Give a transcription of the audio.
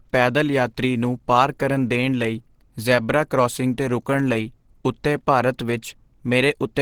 ਪੈਦਲ ਯਾਤਰੀ ਨੂੰ ਪਾਰ ਕਰਨ ਦੇਣ ਲਈ ਜ਼ੈਬਰਾ ਕਰਾਸਿੰਗ 'ਤੇ ਰੁਕਣ ਲਈ ਉੱਤੇ ਭਾਰਤ ਵਿੱਚ ਮੇਰੇ ਉੱਤੇ